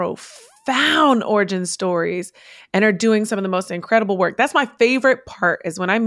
profound profound origin stories and are doing some of the most incredible work. That's my favorite part is when I